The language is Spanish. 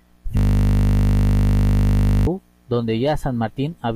Perú, donde ya San Martín había